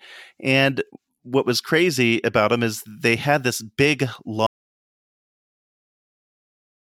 And what was crazy about them is they had this big long said